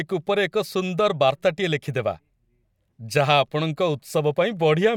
cake ଉପରେ ଏକ ସୁନ୍ଦର ବାର୍ତ୍ତାଟିଏ ଲେଖିଦେବା, ଯାହା ଆପଣଙ୍କ ଉତ୍ସବ ପାଇଁ ବଢ଼ିଆ